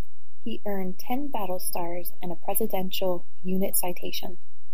He earned ten battle stars and a Presidential Unit Citation.